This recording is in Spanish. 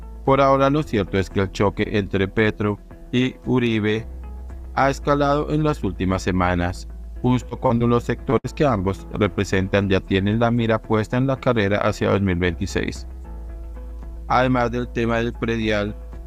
Por ahora lo cierto es que el choque entre Petro y Uribe ha escalado en las últimas semanas, justo cuando los sectores que ambos representan ya tienen la mira puesta en la carrera hacia 2026. Además del tema del predial,